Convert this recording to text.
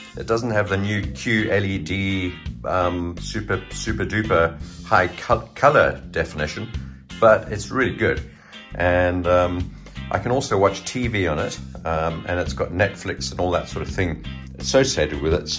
It doesn't have the new QLED um, super, super duper high color definition, but it's really good. And um, I can also watch TV on it um, and it's got Netflix and all that sort of thing associated with it.